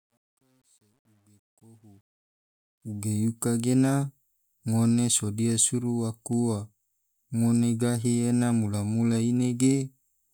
yuka se uge kohu, uge yuka gena ngone sodia suru aku ua ngone gahi ena mula-mula ine ge